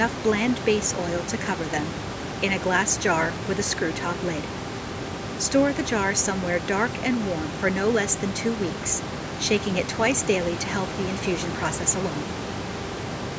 enough bland base oil to cover them, in a glass jar with a screw top lid. Store the jar somewhere dark and warm for no less than two weeks, shaking it twice daily to help the infusion process along.